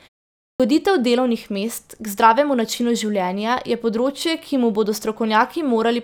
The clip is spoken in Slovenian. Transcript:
Prilagoditev delovnih mest k zdravemu načinu življenja je področje, ki mu bodo strokovnjaki morali